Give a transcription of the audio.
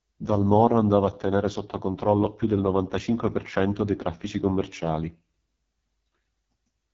Dalmor andava a tenere sotto controllo più del novantacinque percento dei traffici commerciali.